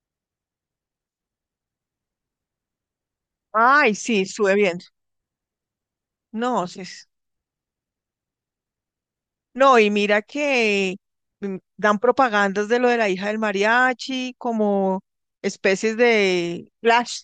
Ay, sí, estuve viendo. No, sí, No, y mira que mm, dan propagandas de lo de la hija del mariachi, como especies de flash,